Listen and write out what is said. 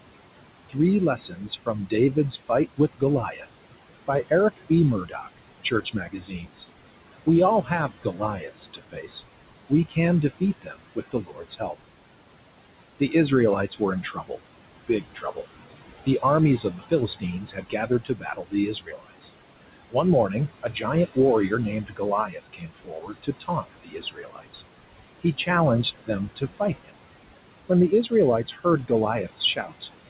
Three Lessons from David's Fight with Goliath by Eric B. Murdock, Church Magazines. We all have Goliaths to face. We can defeat them with the Lord's help. The Israelites were in trouble, big trouble. The armies of the Philistines had gathered to battle the Israelites. One morning, a giant warrior named Goliath came forward to taunt the Israelites. He challenged them to fight him. When the Israelites heard Goliath's shouts,